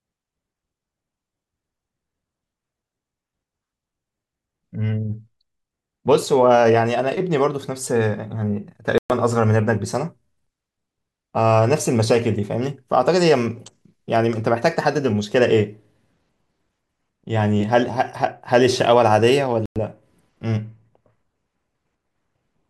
مم. بص هو يعني أنا ابني برضو في نفس يعني تقريبا أصغر من ابنك بسنة آه نفس المشاكل دي فاهمني؟ فأعتقد هي م- يعني أنت محتاج تحدد المشكلة إيه؟ يعني هل ه- ه- هل الشقاوة العادية ولا مم.